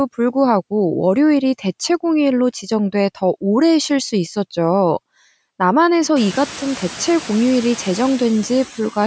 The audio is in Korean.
불구하고 월요일이 대체공휴일로 지정돼 더 오래 쉴 수 있었죠. 남한에서 이 같은 대체공휴일이 제정된 지 불과